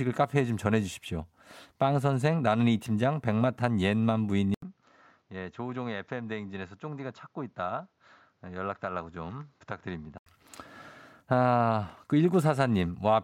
카페에 좀 전해주십시오. 빵 선생 나는 이 팀장 백마탄 옌만부인님 예, 조우종의 FM 대행진에서 쫑디가 찾고 있다. 예, 연락 달라고 좀 부탁드립니다. 아, 그 1944님. 와,